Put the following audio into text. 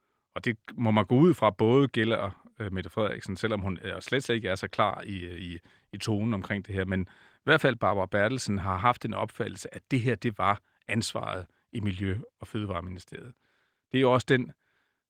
og det må man gå ud fra, både gælder øh, Mette Frederiksen, selvom hun øh, slet, slet ikke er så klar i, øh, i, i tonen omkring det her, men i hvert fald Barbara Bertelsen har haft en opfattelse, at det her, det var ansvaret i Miljø- og Fødevareministeriet. Det er jo også den,